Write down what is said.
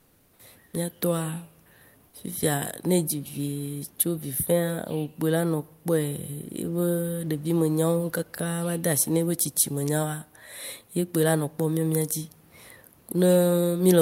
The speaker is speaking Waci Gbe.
mìatɔa, fifia ne edzi vi tso vi fĩa, ewò kpoe lanɔ kpɔe, yebe ɖevi me nyawo, kaka va de asi na yebe tsitsi me nyawoa, ye kpoe lanɔ kpɔ mìa dzi, ne mì le